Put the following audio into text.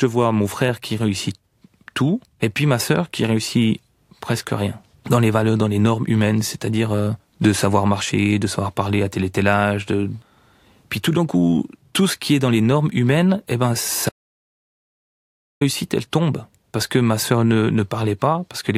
je vois mon frère qui réussit tout, et puis ma sœur qui réussit presque rien. Dans les valeurs, dans les normes humaines, c'est-à-dire de savoir marcher, de savoir parler à tel et tel âge. Puis tout d'un coup, tout ce qui est dans les normes humaines, eh ben ça, réussites, elles tombent. Parce que ma soeur ne, parlait pas, parce que les